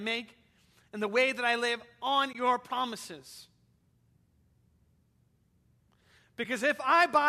make and the way that I live on your promises. Because if I buy